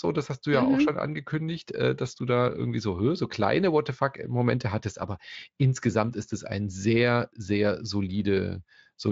so, das hast du ja mhm. auch schon angekündigt, äh, dass du da irgendwie so so kleine What the fuck-Momente hattest, aber insgesamt ist es ein sehr, sehr solide,